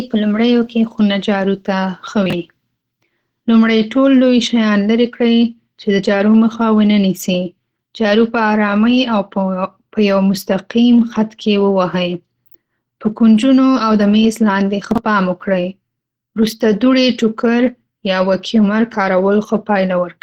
په لومړیو کې خونه جارو ته ښه وي. لومړی ټول لوی شیان لرې کړئ چې د جارو مخه ونه نیسي. جارو په آرامۍ او په یو مستقیم خط کې ووهئ. په کونجونو او د مېز لاندې ښه پام وکړئ. وروسته دوړې ټوکر یا وکیمر کارول ښه پایله